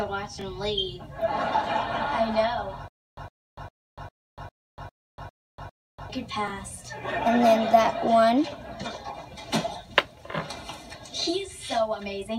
watch him leave. I know. checkered past. And then that one so amazing.